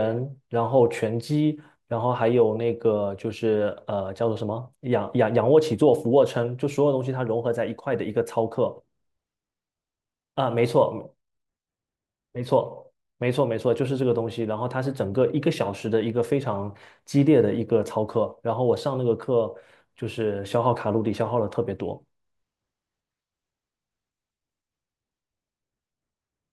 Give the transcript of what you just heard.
拳，然后拳击，然后还有那个就是呃叫做什么仰仰仰卧起坐、俯卧撑，就所有东西它融合在一块的一个操课啊，没错，没错，没错，没错，就是这个东西。然后它是整个一个小时的一个非常激烈的一个操课，然后我上那个课就是消耗卡路里消耗了特别多。